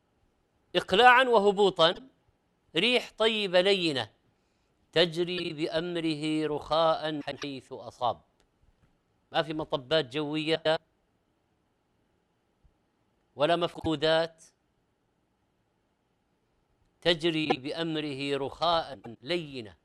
إقلاعا وهبوطا ريح طيبة لينة تجري بأمره رخاء حيث أصاب ما في مطبات جوية ولا مفقودات تجري بأمره رخاء لينة